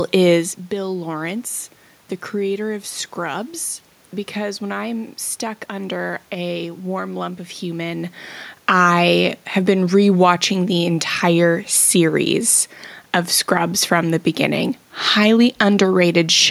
is Bill Lawrence, the creator of Scrubs, because when I'm stuck under a warm lump of human, I have been rewatching the entire series of Scrubs from the beginning. Highly underrated